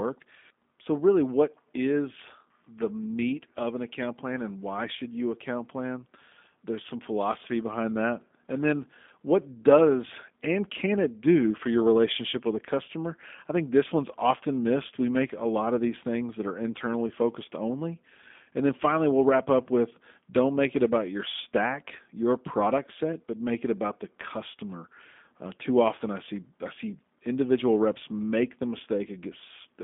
work. So, really, what is the meat of an account plan and why should you account plan? There's some philosophy behind that. And then what does and can it do for your relationship with a customer? I think this one's often missed. We make a lot of these things that are internally focused only. And then finally, we'll wrap up with don't make it about your stack, your product set, but make it about the customer. Uh, too often, I see I see individual reps make the mistake of get